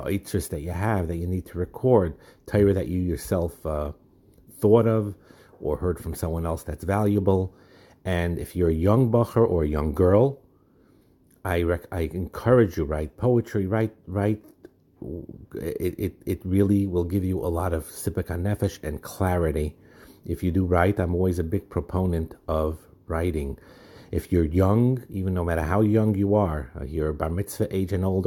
interests that you have that you need to record, Torah that you yourself uh, thought of or heard from someone else that's valuable. And if you're a young bacher or a young girl, I, rec- I encourage you write poetry, write write it, it, it really will give you a lot of sipuk nefesh and clarity. If you do write, I'm always a big proponent of writing. If you're young, even no matter how young you are, uh, you're bar mitzvah age and older